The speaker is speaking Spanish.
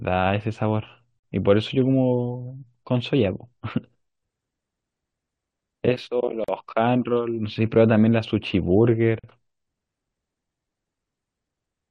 da ese sabor. Y por eso yo como con soya. po. Eso, los handrolls, no sé si prueba también la sushi burger.